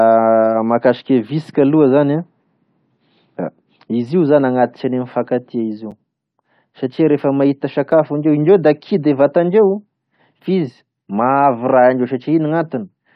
Raha mahakasiky e visiky aloa zany en, izy io zany agnatisany e mifankatia izy io satria refa mahita sakafo indreo, indreo da kidy e vatandreo f'izy mahavy raha indreo satria ino gn'antony